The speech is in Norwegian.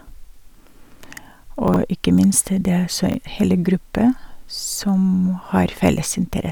Og ikke minst det er så e hele gruppe som har felles interesse.